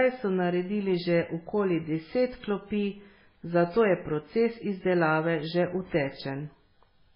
so naredili že okoli deset klopi, zato je proces izdelave že utečen.